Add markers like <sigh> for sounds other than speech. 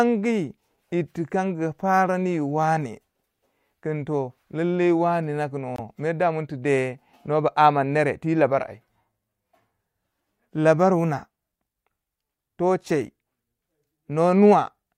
tikingi yir tikangi farani yi waneh kin toh lallai <noise> waniyokina mere ti deh ti labar ai, labar wuna toh che nwo nuwa